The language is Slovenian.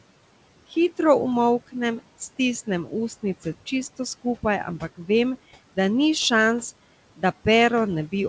Hitro umolknem, stisnem ustnice čisto skupaj, ampak vem, da ni šans, da Pero ne bi